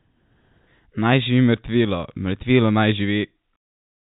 Naj živi mrtvilo, mrtvilo naj živi!